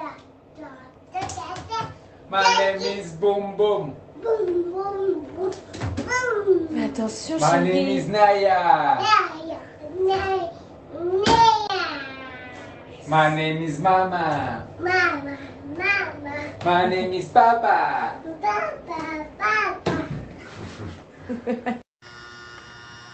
My name is Boom Boom. Mais attention, My name is Naya. Naya. My name is Mama. Mama, Mama. My name is Papa. Papa, Papa.